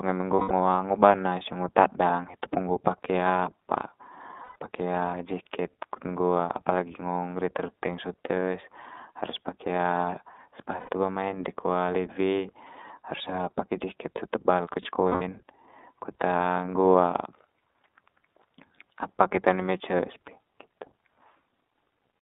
eme ngo bana sio ngo tadang hitu po nggo pake jeket kut nggo apalagi ngo ngger eta ruteng sot ces harus pake sepatu wa mai'n deko lewe harus pake jeket sot tebal koe ce koen kut nggo apa keta one mai ces pe nggitu.